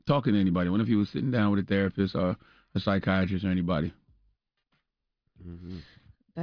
talking to anybody? What if he was sitting down with a therapist or a psychiatrist or anybody? Mm-hmm. But